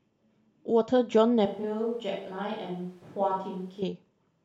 Walter John Napier Jack Lai and Phua Thin Kiay